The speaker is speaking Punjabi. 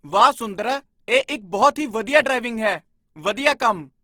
ਵਾਹ! ਸੁੰਦਰਾ ਇਹ ਇੱਕ ਬਹੁਤ ਹੀ ਵਧੀਆ ਡਰਾਇੰਗ ਹੈ! ਵਧੀਆ ਕੰਮ